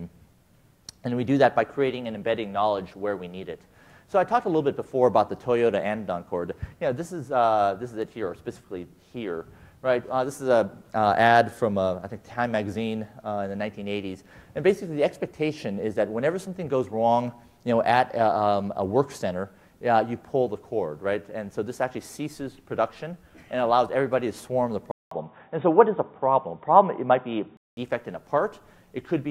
And we do that by creating and embedding knowledge where we need it. So I talked a little bit before about the Toyota Andon cord. You know, this is, uh, this is it here, or specifically here. Right, uh, this is a uh, ad from uh, I think Time magazine uh, in the 1980s, and basically the expectation is that whenever something goes wrong, you know, at uh, um, a work center, uh, you pull the cord, right? And so this actually ceases production and allows everybody to swarm the problem. And so what is a problem? A problem, it might be a defect in a part. It could be